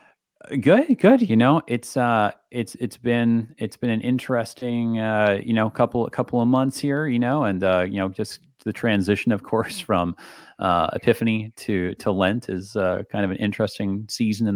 Good, good. You know, it's uh, it's it's been it's been an interesting uh, you know couple couple of months here. You know, and uh, you know just the transition, of course, from uh, Epiphany to to Lent is uh, kind of an interesting season in